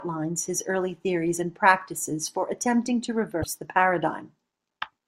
outlines his early theories and practices for attempting to reverse the paradigm.